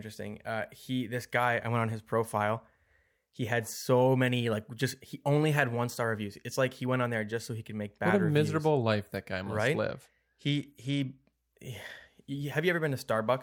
interesting. Uh, he, this guy, I went on his profile. He had so many like just he only had one star reviews. It's like he went on there just so he could make bad. What a reviews. miserable life that guy must right? live. He he. he you, have you ever been to Starbucks?